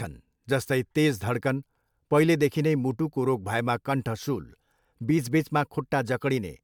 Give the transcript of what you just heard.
जस्तै तेज धड्कन, पहिलेदेखि नै मुटुको रोग भएमा कण्ठ शूल, बिच बिचमा खुट्टा जक्डिने